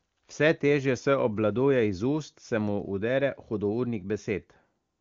Vse težje se obvladuje, iz ust se mu udere hudournik besed.